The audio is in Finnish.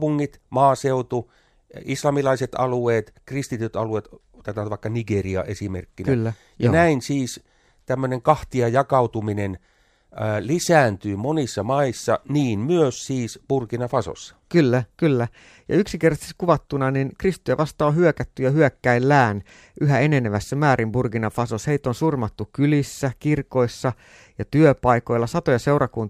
kaupungit, maaseutu – islamilaiset alueet, kristityt alueet, otetaan vaikka Nigeria esimerkkinä. Kyllä, ja näin siis tämmöinen kahtia jakautuminen – lisääntyy monissa maissa, niin myös siis Burkina Fasossa. Kyllä, kyllä. Ja yksinkertaisesti kuvattuna, niin kristittyjä vastaan on hyökätty ja hyökkäillään yhä enenevässä määrin Burkina Fasossa. Heitä on surmattu kylissä, kirkoissa ja työpaikoilla. Satoja seurakuntia